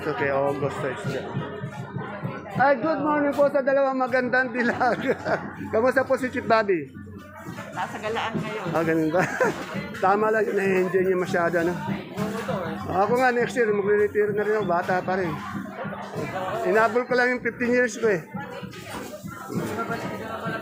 sa so kay August 6. Ay, good morning po sa dalawang magandang dilag. Kamusta po si Chip Daddy? Nasa galaan ngayon. Ah, ganun ba? Tama lang, na-enjoy niya masyado, no? Eh. Ako nga, next year, magre-retire na rin ako. Bata pa rin. Inabol ko lang yung 15 years ko eh. Ano ano